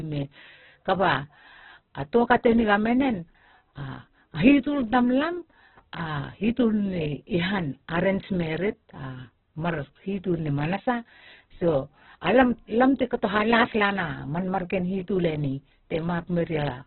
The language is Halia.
uaien. Kaba töa ka te niga meien a hitol tamlam a hitol ni han, areits merit, a mar hitol ni manasa. So alam lam ti kato halas lana manmar hitol eni, te mak meri a